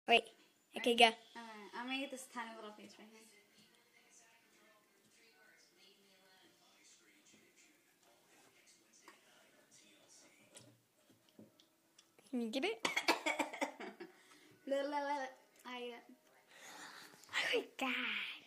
Wait. Okay, go. Uh, I'm gonna get this tiny little face right here. Can you get it? la, la, la, I, uh... oh my god.